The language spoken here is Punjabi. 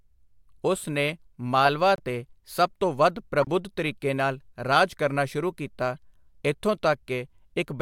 ਉਸ ਨੇ ਮਾਲਵਾ 'ਤੇ ਸਭ ਤੋਂ ਵੱਧ ਪ੍ਰਬੁੱਧ ਤਰੀਕੇ ਨਾਲ ਰਾਜ ਕਰਨਾ ਸ਼ੁਰੂ ਕੀਤਾ, ਇੱਥੋਂ ਤੱਕ ਕਿ ਇੱਕ